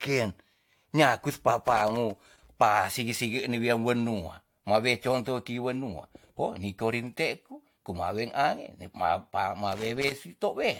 ken nyakus papa mu pa sigi sigi ni wia wenua ma we conto ki wenua wo niko rinte ku kumaweng ae ne paapa ma wewe si tou wene